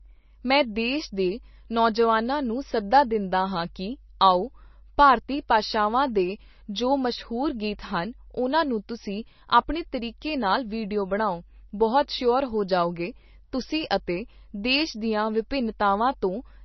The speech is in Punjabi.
ਮੈਂ ਦੇਸ਼ ਦੇ ਨੌਜਵਾਨਾਂ ਨੂੰ ਸੱਦਾ ਦਿੰਦਾ ਹਾਂ ਕਿ, ਆਓ, ਭਾਰਤੀ ਭਾਸ਼ਾਵਾਂ ਦੇ ਜੋ ਮਸ਼ੂਹਰ ਗੀਤ ਹਨ, ਉਨ੍ਹਾਂ ਨੂੰ ਤੁਸੀਂ ਆਪਣੇ ਤਰੀਕੇ ਨਾਲ ਵੀਡੀਓ ਬਣਾਓ, ਬਹੁਤ ਸ਼ੂਹਰ ਹੋ ਜਾਓਗੇ, ਤੁਸੀਂ ਅਤੇ ਦੇਸ਼ ਦੀਆਂ ਵਿਭਿੰਨਤਾਵਾਂ ਤੋਂ